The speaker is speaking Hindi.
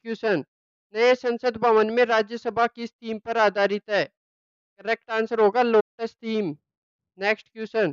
क्वेश्चन नए संसद भवन में राज्यसभा किस थीम पर आधारित है करेक्ट आंसर होगा लोटस थीम नेक्स्ट क्वेश्चन